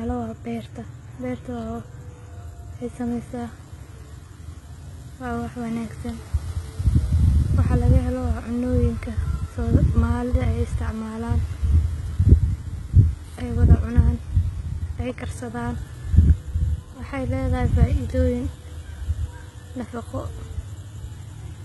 waa beerta, beerta waxeey sameysa wax wanagsan, waxa laga helo waa cuntooyinka aay somalida isticmaalan, aay wada cunaan, aay karsadaan, waxeey ledahay faaidoyin nafaqo.